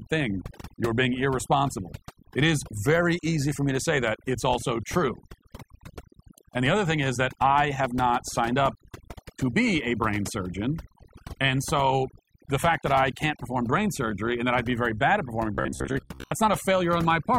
thing. You're being irresponsible. It is very easy for me to say that. It's also true. And the other thing is that I have not signed up to be a brain surgeon. And so the fact that I can't perform brain surgery and that I'd be very bad at performing brain surgery, that's not a failure on my part.